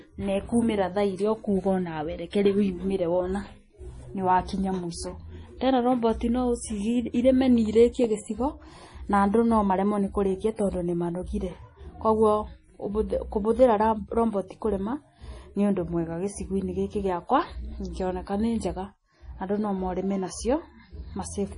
na ĩkũmĩra thaa iria ũkuga onawe reke rĩu yumĩre wona nĩ wakinya mũico. Tena roboti no ũcire ĩrĩme na irĩkie gĩcigo na andũ no maremwo nĩ kũrĩkia tondũ nĩ manogire. Koguo kũbũthĩra robiti kũrĩma nĩ ũndũ mwega gĩcigo-inĩ gĩkĩ gĩakwa ikĩoneka nĩ njega andũ no marĩme nacio ma save